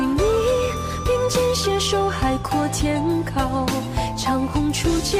你并肩携手，海阔天高，长虹出剑